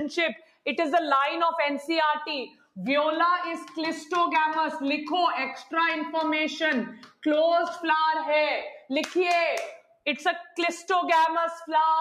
relationship it is the line of NCERT viola is cleistogamous लिखो extra information close flower है लिखिए it's a cleistogamous